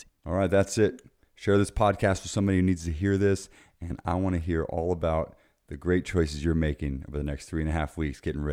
All right, that's it. Share this podcast with somebody who needs to hear this. And I want to hear all about the great choices you're making over the next three and a half weeks getting